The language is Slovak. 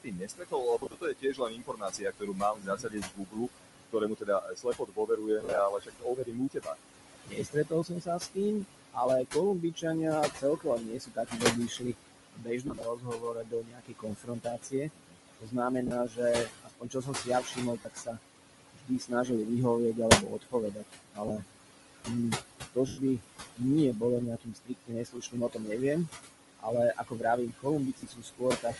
tým? Nestretol? Lebo toto je tiež len informácia, ktorú mám v zásade z Google, ktorému teda slepo dôverujeme, ale však overím u teba. Nestretol som sa s tým, ale Kolumbičania celkovo nie sú takí, že by išli v bežnom rozhovore do nejakej konfrontácie. Mm-hmm. To znamená, že aspoň čo som si ja všimol, tak sa vždy snažili vyhovieť alebo odpovedať. Ale mm-hmm. to, že by nie bolo nejakým striktne neslušným, o tom neviem, ale ako vravím, Kolumbici sú skôr takí,